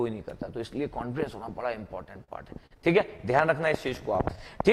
कोई नहीं करता तो इसलिए कॉन्फिडेंस होना बड़ा इंपॉर्टेंट पार्ट है ठीक है ध्यान रखना इस चीज़ को आप ठीक